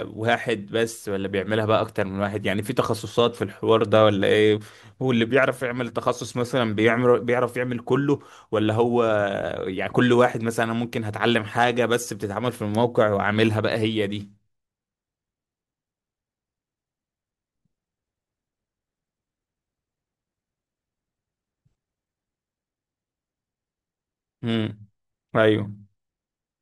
واحد بس ولا بيعملها بقى اكتر من واحد يعني في تخصصات في الحوار ده ولا ايه هو اللي بيعرف يعمل تخصص مثلا بيعمل بيعرف يعمل كله ولا هو يعني كل واحد مثلا ممكن هتعلم حاجة بس بتتعمل في الموقع وعاملها بقى هي دي امم ايوه